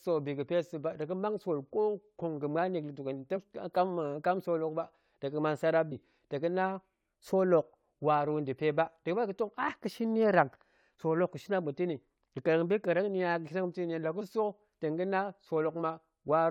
sa̱ biga̱pe sa̱ ba, tong ga̱ mang sool ko kong ga̱ muan nni ga̱ lutuk a kam mma̱ a kam sool hok ba, dega̱ muan sarrap ta̱ ga̱na sool hok waru nda̱pe ba, tong ga̱ba ga̱tong aa, shin nierang sool hok ga̱shin amma̱ ta̱ nni ga̱ kareng bi kareng nni a dicemting niet lagu sa̱sa̱ tong ga̱na sool hok ma waru